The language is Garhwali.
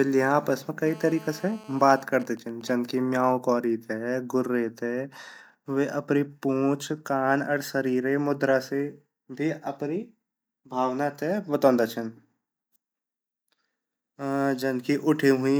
बिल्ल्यां आपस मा कई तरीका से बात करदी छिन जन कि म्याऊ कौरी ते गुरे ते वे अपरी पूँछ कान अर शरीरे मुद्रा से भी अपरी भावना ते बातोंदा छिन जन की उठी हुई